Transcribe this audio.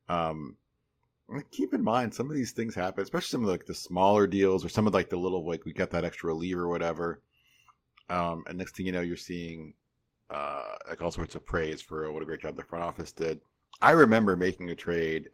um, keep in mind some of these things happen, especially some of like the smaller deals or some of like the little like we got that extra relief or whatever. Um, and next thing you know, you're seeing uh, like all sorts of praise for what a great job the front office did. I remember making a trade,